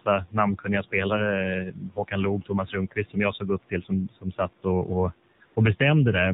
massa namnkunniga spelare, ehm, Håkan Loob, Thomas Rundqvist som jag såg upp till som, som satt och, och, och bestämde där.